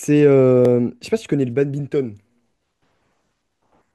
c'est. euh, Je sais pas si tu connais le badminton.